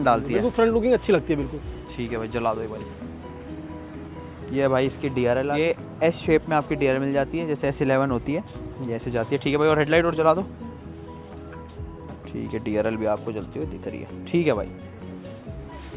डालती है front looking अच्छी लगती है बिल्कुल ठीक है भाई जला दो भाई ये भाई इसकी डी आर एल ये एस शेप में आपकी डी आर मिल जाती है जैसे एस इलेवन होती है जैसे जाती है ठीक है भाई और हेडलाइट और जला दो ठीक है डी आर एल भी आपको जलती हुई दिख रही है ठीक है भाई